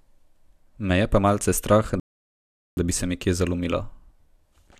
Me je pa malce strah, da bi se mi kje zalomilo.